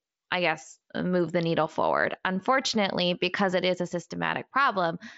I guess, move the needle forward. Unfortunately, because it is a systematic problem,